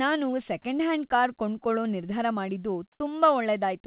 ನಾನು second hand car ಕೊಂಡ್ಕೊಳೋ ನಿರ್ಧಾರ ಮಾಡಿದ್ದು ತುಂಬಾ ಒಳ್ಳೇದಾಯ್ತು